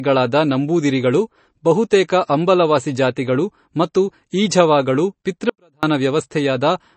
ಜಾತಿಗಳಾದ ನಂಬೂದಿರಿಗಳು, ಬಹುತೇಕ ಅಂಬಲವಾಸಿ ಜಾತಿಗಳು ಮತ್ತು ಈಝವಾಗಳು ಪಿತೃಪ್ರಧಾನ ವ್ಯವಸ್ಥೆಯಾದ